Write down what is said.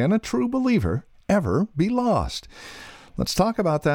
a true believer ever be lost? Let's talk about